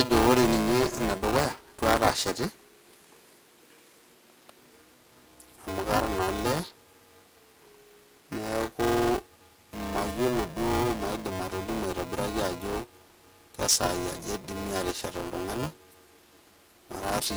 atejo ore ninye enedukuya eitu aikata aasheti, amu kara naa olee neaku imayiolo ashu maidim atolimu ajo kesaai aja eidimi aateshet oltungani. Neaku imara